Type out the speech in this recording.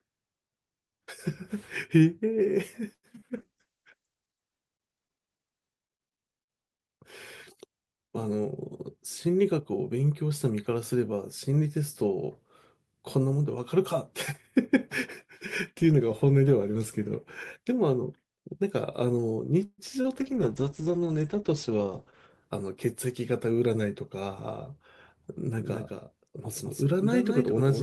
へえ。あの、心理学を勉強した身からすれば、心理テストをこんなもんでわかるかって っていうのが本音ではありますけど。でもあの、なんかあの、日常的な雑談のネタとしては、あの、血液型占いとか、なんか、まあ、その占いとかと同じ